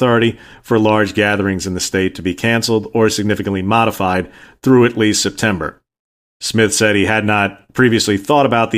Authority for large gatherings in the state to be canceled or significantly modified through at least September. Smith said he had not previously thought about the